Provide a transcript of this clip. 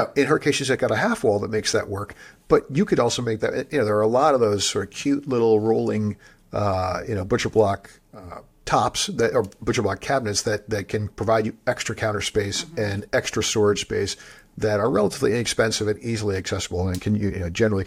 in her case, she's got a half wall that makes that work. But you could also make that. You know, there are a lot of those sort of cute little rolling, uh, you know, butcher block uh, tops that are butcher block cabinets that, that can provide you extra counter space mm-hmm. and extra storage space that are relatively inexpensive and easily accessible and can you, know, generally